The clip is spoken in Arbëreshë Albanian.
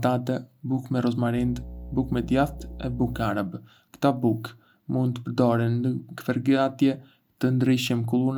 patate, bukë me rozmarindë, bukë me djathë e bukë arabe. Ktò bukë mund të përdoren ndë përgatitje të ndryshme